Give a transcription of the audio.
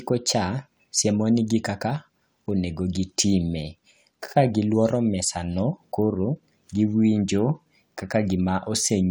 cha siemo nigi kaka onego gitime. Kagiluoro mesano, koro giwinjo kaka gima